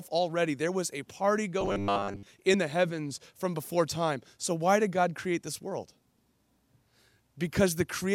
already. There was a party going on in the heavens from before time. So, why did God create this world? Because the creative